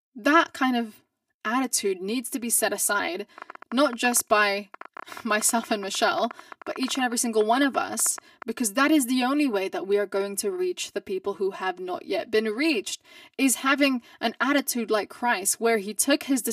that kind of attitude needs to be set aside, not just by myself and Michelle, but each and every single one of us, because that is the only way that we are going to reach the people who have not yet been reached, is having an attitude like Christ, where he took his